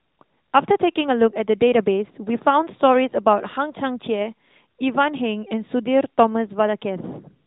after taking a look at the database we found stories about Hang Chang Chieh Ivan Heng and Sudhir Thomas Vadaketh